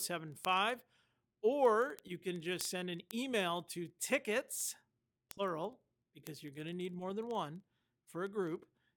3075, or you can just send an email to tickets, plural, because you're going to need more than one for a group,